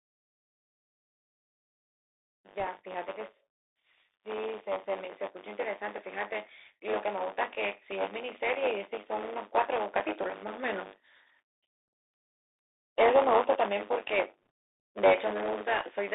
ya, fíjate que s- sí, se, se, me- se escucha interesante, fíjate. Y lo que me gusta es que si es miniserie y decís son unos cuatro capítulos, más o menos. Eso me gusta también porque De hecho, a mí me gusta, soy